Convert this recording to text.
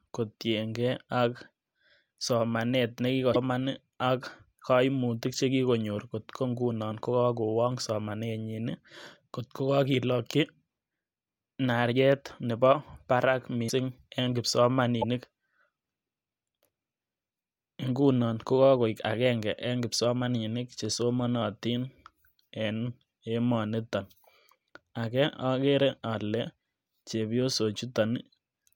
kotienge ak somanet ne kikosoman ak kaimutik che kikonyor kotko nguno ko kakowong somanenyin, ko kakelokchi nariet nebo barak mising eng kipsomaninik. Nguno ko kakuek agenge eng kipsomaninik che somanatin eng emonito. ake agere ale chepyosochuton